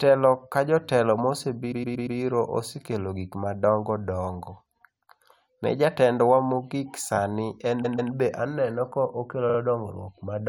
joteli ka jotelo mosebiro osekelo gik ma dongo' dongo' ne jatendwa mogik sani en be aneno ka okelo dongruok